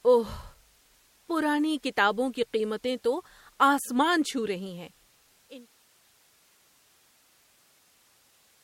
اوہ! پرانی کتابوں کی قیمتیں تو آسمان چھو رہی ہیں۔ ان کو خریدنا کافی مشکل ہوتا جا رہا